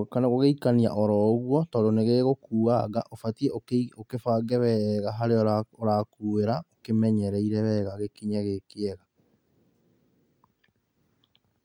kana gũgĩikania o ro ũguo, tondũ nĩ gĩgũkuanga, ũbatiĩ ũgĩbange weega harĩa ũrakuĩra ũkĩmenyereire wega gĩkinye gĩ kĩega.